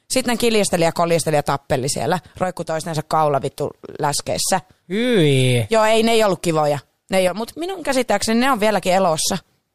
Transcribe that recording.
Sitten ne kilisteli ja kolisteli ja tappeli siellä. Roikku toistensa kaula vittu läskeissä. Hyi. Joo, ei ne ei ollut kivoja. Ne ei ollut, mutta minun käsittääkseni ne on vieläkin elossa.